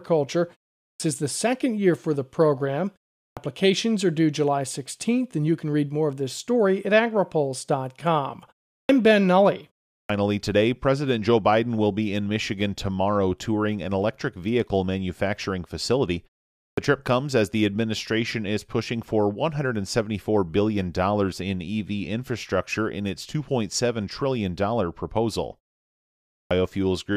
Agriculture. This is the second year for the program. Applications are due July 16th, and you can read more of this story at agripulse.com. I'm Ben Nuelle. Finally, today, President Joe Biden will be in Michigan tomorrow touring an electric vehicle manufacturing facility. The trip comes as the administration is pushing for $174 billion in EV infrastructure in its $2.7 trillion proposal. Biofuels